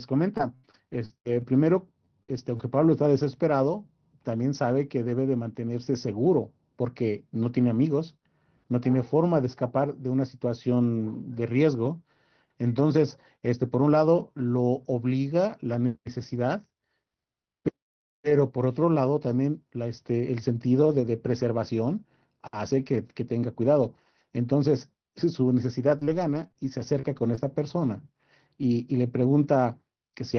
comenta, este, primero, este, aunque Pablo está desesperado, también sabe que debe de mantenerse seguro, porque no tiene amigos, no tiene forma de escapar de una situación de riesgo. Entonces, este, por un lado, lo obliga la necesidad pero por otro lado, también la, este, el sentido de, de preservación hace que, que tenga cuidado. Entonces, si su necesidad le gana y se acerca con esta persona y, y le pregunta que si